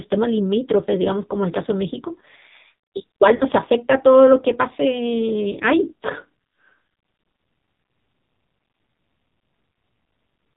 estemos limítrofes, digamos como el caso de México, igual nos afecta todo lo que pase ahí.